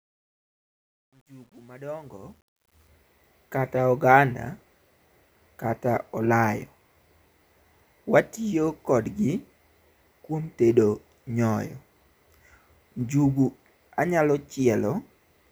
njugu madongo kata oganda kata olayo. Watiyo kodgi kuom tedo nyoyo. Njugu anyalo chielo